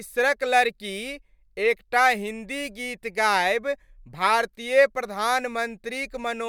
मिस्रक लड़की एकटा हिन्दी गीत गाबि भारतीय प्रधानमन्त्रीक